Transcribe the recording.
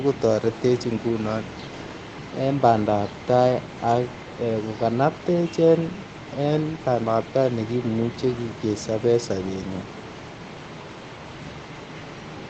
kotoretech ngunon en bandabtai ak kokanaptech en kanaptaet nekimuche kesob en sopenyon